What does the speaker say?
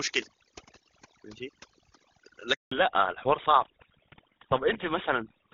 مشكلة ماشي لا الحوار صعب طب انت مثلا